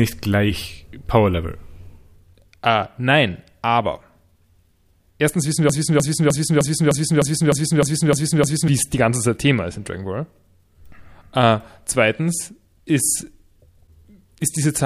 nicht gleich Power Level. Ah, nein, aber. Erstens wissen wir Wie es die ganze Zeit Thema ist in Dragon Ball. Äh, zweitens ist, ist diese